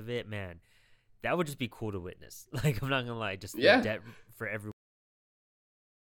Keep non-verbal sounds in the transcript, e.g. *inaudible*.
of it, man, that would just be cool to witness. *laughs* Like I'm not gonna lie, just yeah. debt for everyone